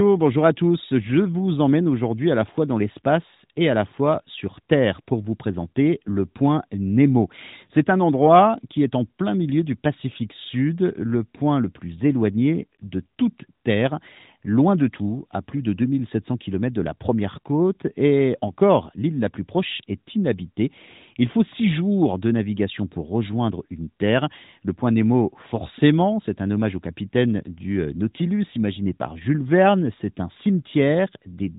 bonjour à tous. Je vous emmène aujourd'hui à la fois dans l'espace et à la fois sur Terre pour vous présenter le point Nemo. C'est un endroit qui est en plein milieu du Pacifique Sud, le point le plus éloigné de toute terre, loin de tout, à plus de 2700 km de la première côte, et encore, l'île la plus proche est inhabitée. Il faut six jours de navigation pour rejoindre une terre. Le point Nemo, forcément, c'est un hommage au capitaine du euh, Nautilus imaginé par Jules Verne, c'est un cimetière des